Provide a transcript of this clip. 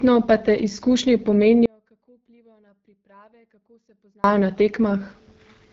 pa te izkušnje pomenijo, poznajo na tekmah?